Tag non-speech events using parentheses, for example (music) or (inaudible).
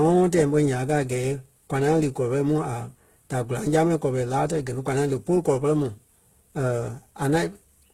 kpanaŋɔɔi tɛɛ ḿbɔ ya ɓe kaa a gɛɛ kwa ŋaŋ lí kɔlɔ pɛrɛ mu a da góraŋ sama kɔlɔ pɛrɛ la tɛ́ gɛ ni kwa ŋaŋ lí pôlu kɔlɔ pɛrɛ mu (hesitation) a ŋaŋ